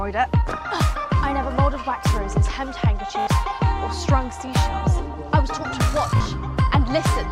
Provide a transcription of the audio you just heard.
embroider. I never moulded wax roses, hemmed handkerchiefs, or strung seashells. I was taught to watch and listen.